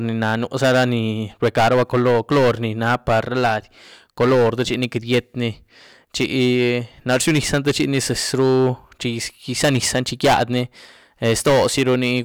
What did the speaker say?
Na nuza rani rbecaruba clory ni na par' ra lady cuolory te chini queity gyiéetni, chi ná rzyu nyisann- techi ziezru chi izanyisan techi gyiadni, ztoziruni